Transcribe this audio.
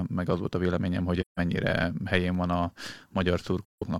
meg az volt a véleményem, hogy mennyire helyén van a magyar szurkolóknak